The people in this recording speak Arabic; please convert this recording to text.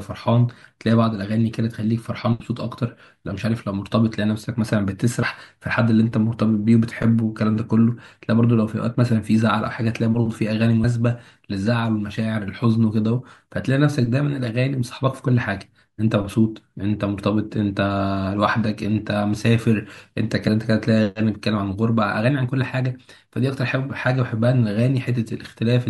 فرحان تلاقي بعض الاغاني كده تخليك فرحان ومبسوط اكتر لو مش عارف لو مرتبط تلاقي نفسك مثلا بتسرح في الحد اللي انت مرتبط بيه وبتحبه والكلام ده كله تلاقي برضو لو في اوقات مثلا في زعل او حاجه تلاقي برضو في اغاني مناسبه للزعل والمشاعر الحزن وكده اهو. فتلاقي نفسك دايما الاغاني مصاحبك في كل حاجه انت مبسوط انت مرتبط انت لوحدك انت مسافر انت كذا انت كذا تلاقي اغاني بتتكلم عن الغربه اغاني عن كل حاجه فدي اكتر حب حاجه بحبها ان الاغاني حته الاختلاف